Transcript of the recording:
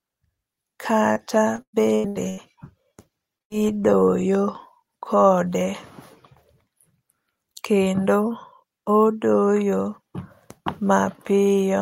Kata bende idoyo kode. Kendo odoyo mapiyo